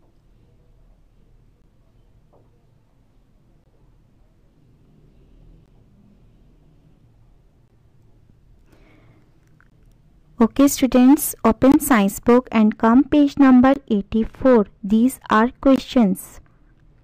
Okay students, open science book and come page number 84. These are questions.